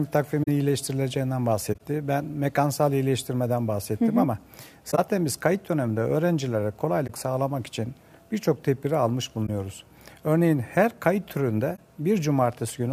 takvimin iyileştirileceğinden bahsetti. Ben mekansal iyileştirmeden bahsettim hı hı. ama zaten biz kayıt döneminde öğrencilere kolaylık sağlamak için birçok tedbiri almış bulunuyoruz. Örneğin her kayıt türünde bir cumartesi günü